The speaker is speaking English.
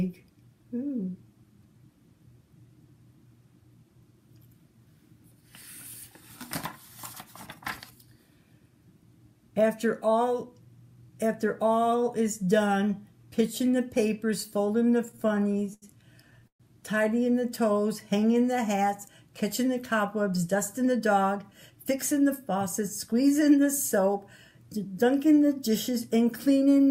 Ooh. After all, after all is done, pitching the papers, folding the funnies, tidying the toes, hanging the hats, catching the cobwebs, dusting the dog, fixing the faucets, squeezing the soap, dunking the dishes, and cleaning